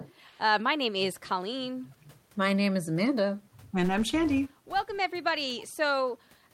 Uh, my name is Colleen. My name is Amanda. And I'm Shandy. Welcome, everybody. So,